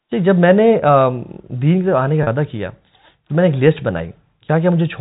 جی۔ جب میں نے دین کی طرف آنے کا ارادہ کیا تو میں نے ایک لسٹ بنائی کیا کیا مجھے